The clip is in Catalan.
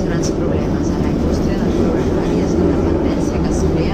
grans problemes en la indústria del programari és la dependència que es crea